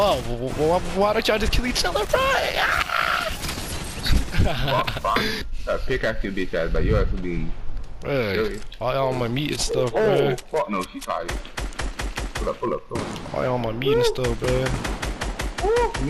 Whoa, why, don't y'all just kill each other, bro? I pick up bitch ass, but you have to be. Hey, why all my meat and stuff, oh, man? Oh, fuck no, she tired. Pull up, pull up, pull up. I all my meat and stuff, man? Woo. Let me